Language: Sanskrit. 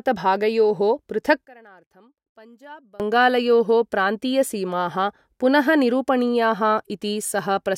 बहुमतभागयोः पृथक्करणार्थं पञ्जाब् बङ्गालयोः प्रान्तीयसीमाः पुनः निरूपणीयाः इति सः